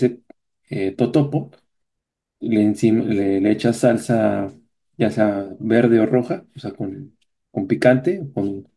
ese eh, totopo le, encima, le, le echas salsa, ya sea verde o roja, o sea, con, con picante, o, con-